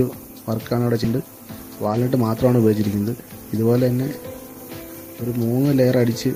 വർക്കാണ് ഇവിടെ അതുകൊണ്ട് വാൽനട്ട് മാത്രമാണ് ഉപയോഗിച്ചിരിക്കുന്നത് ഇതുപോലെ തന്നെ ഒരു മൂന്ന് ലെയർ അടിച്ച്